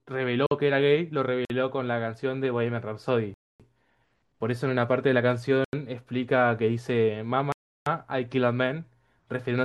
reveló que era gay, lo reveló con la canción de Bohemian Rhapsody. Por eso en una parte de la canción explica que dice, Mama, I kill a man, refiriéndose